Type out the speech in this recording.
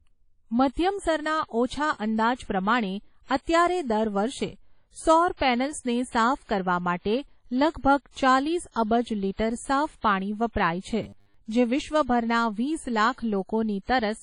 મધ્યમસરના ઓછા અંદાજ પ્રમાણે, અત્યારે દર વર્ષે સૌર પૅનલ્સને સાફ કરવા માટે લગભગ ચાલીસ અબજ લિટર સાફ પાણી વપરાય છે જે વિશ્વભરના વીસ લાખ લોકોની તરસ